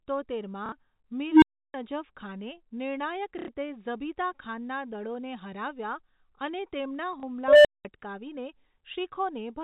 સિત્તોતેરમાં, Najaf ખાને નિર્ણાયક રીતે ઝબિતા ખાનના દળોને હરાવ્યા અને તેમના હુમલાઓ અટકાવીને શીખોને